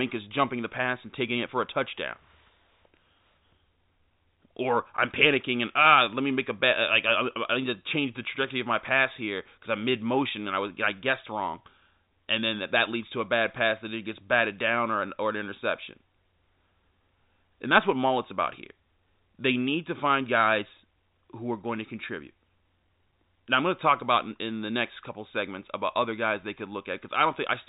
Minkah's jumping the pass and taking it for a touchdown or I'm panicking and ah, let me make a bet. Uh, like I, I need to change the trajectory of my pass here because I'm mid motion and I was I guessed wrong, and then that, that leads to a bad pass that it gets batted down or an or an interception. And that's what Maulet's about here. They need to find guys who are going to contribute. Now I'm going to talk about in, in the next couple segments about other guys they could look at because I don't think I still